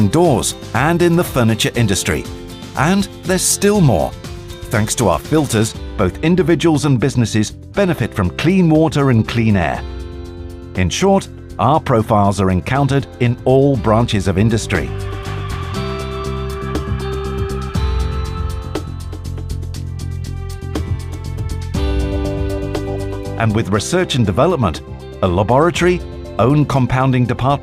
doors, and in the furniture industry. And there's still more. Thanks to our filters, both individuals and businesses benefit from clean water and clean air. In short, our profiles are encountered in all branches of industry. And with research and development, a laboratory, own compounding department